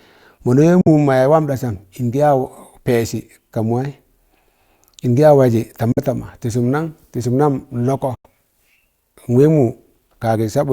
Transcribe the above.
Mọna wẹ mụm mọ yaz wam ɗasam ịn gị ya pesị ka mụ waị ịn gị ya waịzị tama tama, tịsụm nan? ti sum nang n lọkọ n wee mu kaagi